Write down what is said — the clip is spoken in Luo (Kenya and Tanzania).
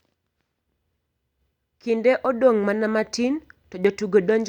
Kinde odong' mana matin to jotugo donjo